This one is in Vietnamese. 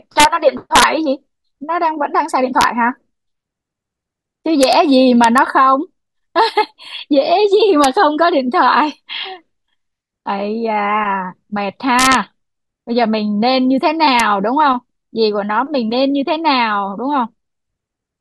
cho nó điện thoại cái gì nó đang vẫn đang xài điện thoại hả chứ dễ gì mà nó không dễ gì mà không có điện thoại ấy da mệt ha bây giờ mình nên như thế nào đúng không gì của nó mình nên như thế nào đúng không